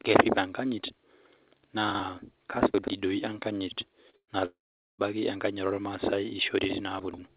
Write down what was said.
kerip enkanyit naa custody doi natum aitabaiki enkanyit ormasai eyishoritin naapuonu